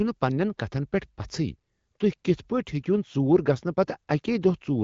چُھنہٕ پننِین کَتھن پیٹھ پژھٕے تُہۍ کِتھ پٲٹھۍ ہیکوٕ ژوٗر گژھنہٕ پتہٕ اَکے دۄہ ژور